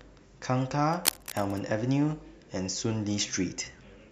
Kangkar Almond Avenue and Soon Lee Street